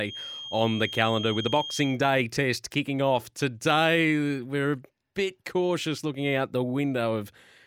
on the calendar with the Boxing Day test kicking off today. We're a bit cautious looking out the window of